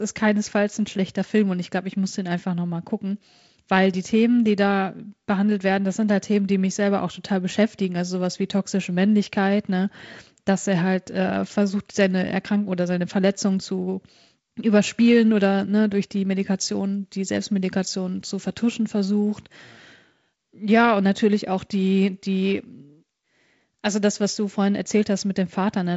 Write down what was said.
ist keinesfalls ein schlechter Film und ich glaube, ich muss den einfach nochmal gucken weil die Themen, die da behandelt werden, das sind halt Themen, die mich selber auch total beschäftigen, also sowas wie toxische Männlichkeit, ne, dass er halt äh, versucht, seine Erkrankung oder seine Verletzung zu überspielen oder ne, durch die Medikation, die Selbstmedikation zu vertuschen versucht. Ja, und natürlich auch die, die, also das, was du vorhin erzählt hast mit dem Vater, ne,